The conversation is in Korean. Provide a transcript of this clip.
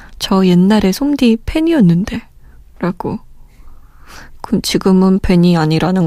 저 옛날에 솜디 팬이었는데. 라고. 그럼 지금은 팬이 아니라는